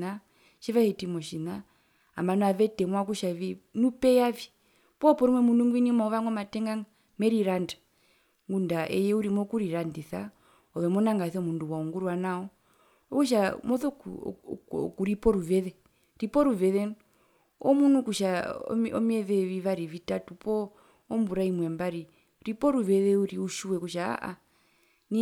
tjivahiti motjina nambano avetemwa kutjavii nu peyavi poo porumwe omundu ngwina omayuva ingo matenga ngo meriranda ngunda eye uri mokurirandisa ove monangasi omundu waungurwa nao, okutja moso oku okuripa oruveze ripa oruveze nu omunu kutja omyeze vivari vitatu poo mbura imwe mbari ripa oruveze uriri nai umune kutja aahaa nai